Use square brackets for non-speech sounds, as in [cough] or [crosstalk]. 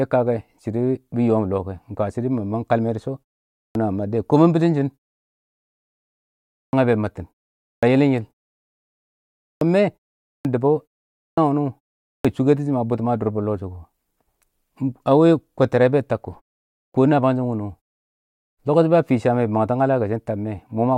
yɛ kakɛ ɪng shɪdpɔ bɪ yɔɔm lɔ kɛ, ka shɪ dɔ ma mang kalmɛ dɪ shɔ [unintelligible] na ma mabdɛ, [unintelligible] bʊtʊn shɪn, lɔngɛ bɛ ɪng mabtɪn, yɪlɪm yɪl. [unintelligible] mɛɛ, ka dʊbɔ naan wʊnɪ ma dʊrbɔ lɔshɔ kɔ, a wɪ kʊdtɛrɛ bɛ tab kɔ, kɔ nabɪyangshɪn wʊnɪ wɔ, [unintelligible] ba fɪ sham mɛ, bɪ mangtɔ kɔ ngala shɪ bɪ tab mɛɛ, mɔ ma